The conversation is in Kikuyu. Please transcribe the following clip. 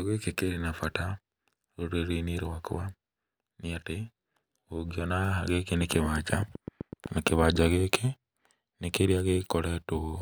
gĩkĩ kĩrĩ na bata rũrĩrĩinĩ rwakwa nĩ atĩ, ũngĩona gĩkĩ nĩ kĩwanja na kĩwanja nĩ kĩrĩa gĩkoretwo